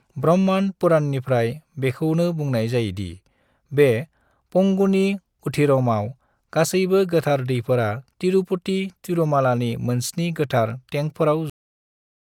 ब्रह्मंड पुराणनिफ्राय, बेखौनो बुंनाय जायोदि बे पंगुनी उथिरमआव, गासैबो गोथार दैफोरा तिरुपति तिरुमालानि मोनस्नि गोथार टेंकफोराव